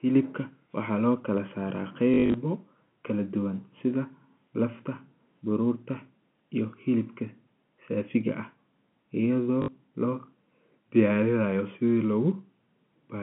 sida baruurta iyo hilibka safida,